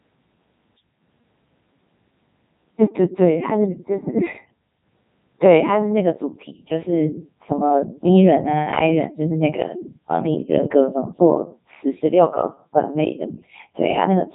对对对，它是就是 对，它是那个主题，就是什么 E 人啊、I 人，就是那个帮你人格总做十十六个分类的。对，它那个